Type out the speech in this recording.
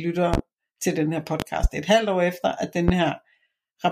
lytter til den her podcast et halvt år efter, at den her